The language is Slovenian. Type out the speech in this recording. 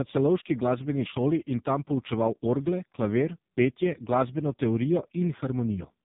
na celovški glasbeni šoli in tam poučeval orgle, klavir, petje, glasbeno teorijo in harmonijo.